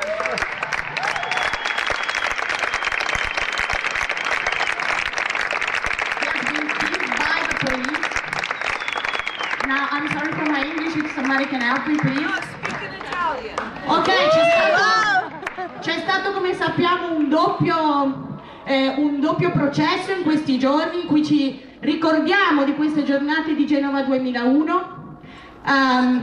Somebody can help me, please? Ok, c'è stato, stato, come sappiamo un doppio, eh, un doppio processo in questi giorni in cui ci ricordiamo di queste giornate di Genova 2001. Um, ehm,